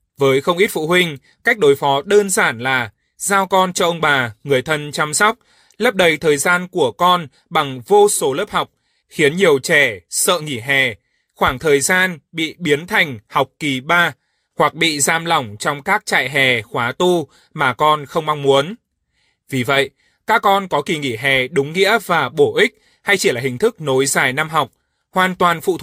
Với không ít phụ huynh, cách đối phó đơn giản là giao con cho ông bà, người thân chăm sóc, lấp đầy thời gian của con bằng vô số lớp học khiến nhiều trẻ sợ nghỉ hè, khoảng thời gian bị biến thành học kỳ 3 hoặc bị giam lỏng trong các trại hè khóa tu mà con không mong muốn. Vì vậy, các con có kỳ nghỉ hè đúng nghĩa và bổ ích hay chỉ là hình thức nối dài năm học, hoàn toàn phụ